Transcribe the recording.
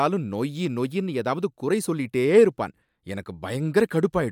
நொய்யி நொய்யின்னு ஏதாவது குறை சொல்லிட்டே இருப்பான், எனக்கு பயங்கர கடுப்பாயிடும்